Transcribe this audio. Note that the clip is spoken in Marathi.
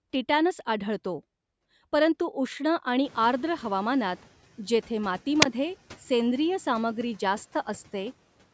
टिटॅनस आढळतो परंतु उष्ण आणि आर्द्र हवामानात, जेथे मातीमध्ये सेंद्रिय सामग्री जास्त असते